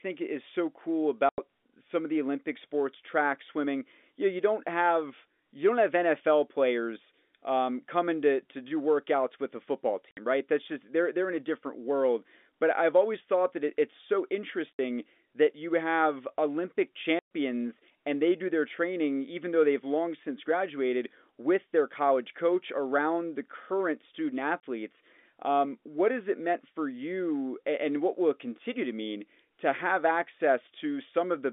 think is so cool about some of the olympic sports track swimming you, know, you don't have you don't have nfl players um, coming to, to do workouts with a football team right that's just they're they're in a different world but i've always thought that it, it's so interesting that you have olympic champions and they do their training even though they've long since graduated with their college coach around the current student athletes. Um, what has it meant for you, and what will it continue to mean to have access to some of the